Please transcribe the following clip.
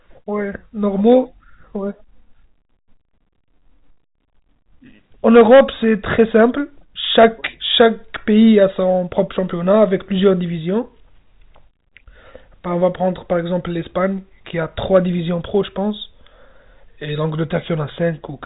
Ouais, normaux. Ouais. En Europe, c'est très simple. Chaque, chaque pays a son propre championnat avec plusieurs divisions. Bah, on va prendre par exemple l'Espagne, qui a trois divisions pro, je pense, et l'Angleterre qui en a cinq ou